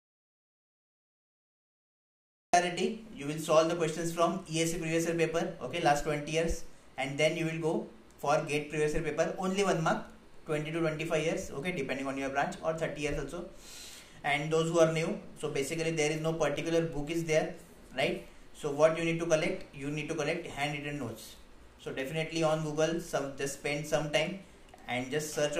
and priority, you will solve the questions from ESE previous year paper, okay, last 20 years, and then you will go for GATE previous year paper, only one mark, 20 to 25 years, okay, depending on your branch, or 30 years also. And those who are new, so basically there is no particular book is there, right? So what you need to collect, you need to collect handwritten notes. So definitely on Google, some just spend some time and just search